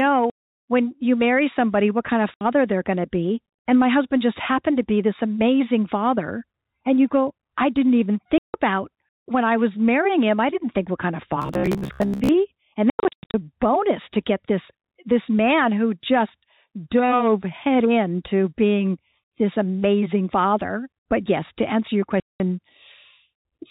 know when you marry somebody what kind of father they're going to be. And my husband just happened to be this amazing father. And you go, I didn't even think about when I was marrying him, I didn't think what kind of father he was going to be. And that was just a bonus to get this this man who just dove head into being this amazing father. But yes, to answer your question, it's